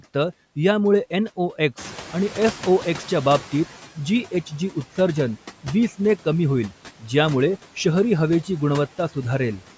यामुळे एनओएक्स आणि एसओएक्सच्या बाबतीत जीएचजी उत्सर्जन वीसने कमी होईल, ज्यामुळे शहरी हवेची गुणवत्ता सुधारेल.